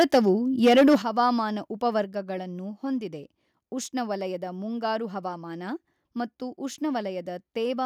ಭಾರತವು ಎರಡು ಹವಾಮಾನ ಉಪವರ್ಗಗಳನ್ನು ಹೊಂದಿದೆ ಉಷ್ಣವಲಯದ ಮುಂಗಾರು ಹವಾಮಾನ ಮತ್ತು ಉಷ್ಣವಲಯದ ತೇವ